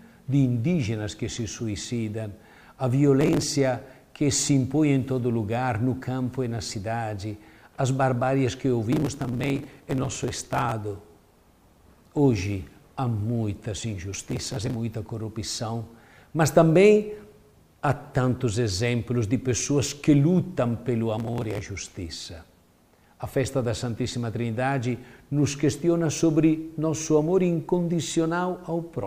de indígenas que se suicidam, a violência que se impõe em todo lugar, no campo e na cidade, as barbárias que ouvimos também em nosso estado. Hoje há muitas injustiças e muita corrupção, mas também há tantos exemplos de pessoas que lutam pelo amor e a justiça a festa da Santíssima Trindade nos questiona sobre nosso amor incondicional ao